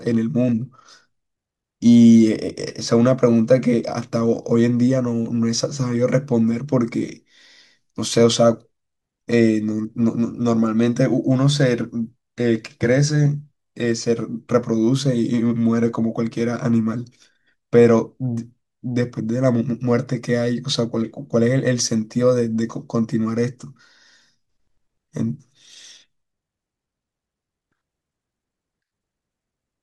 en el mundo. Y eh, eh, esa es una pregunta que hasta ho- hoy en día no, no he sa- sabido responder porque, no sé, o sea, eh, no- no- no- normalmente u- uno se r- eh, que crece, eh, se r- reproduce y, y muere como cualquier animal. Pero d- después de la mu- mu- muerte que hay, o sea, ¿cuál, cu- cuál es el, el sentido de, de co- continuar esto? En-